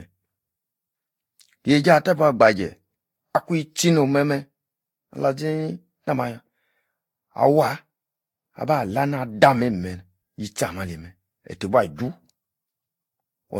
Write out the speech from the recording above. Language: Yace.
meh, yeija-tah bua gbaje akwuin tchi nohm meh-meh alasini nah mah ah-waah abala-na dameim, yitchi ahmeh ali-meh ehti bua-jwu